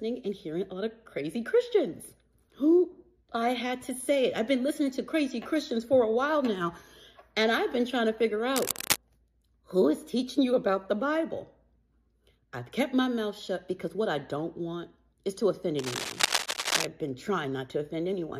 and hearing a lot of crazy Christians who I had to say it. I've been listening to crazy Christians for a while now, and I've been trying to figure out who is teaching you about the Bible? I've kept my mouth shut because what I don't want is to offend anyone. I've been trying not to offend anyone